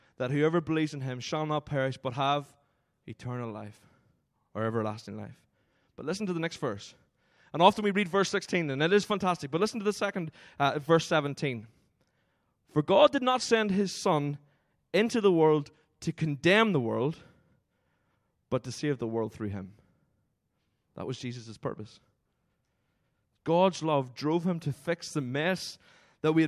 that whoever believes in him shall not perish but have eternal life or everlasting life. But listen to the next verse. And often we read verse 16, and it is fantastic. But listen to the second, uh, verse 17. For God did not send his Son into the world to condemn the world, but to save the world through him. That was Jesus' purpose. God's love drove him to fix the mess that we had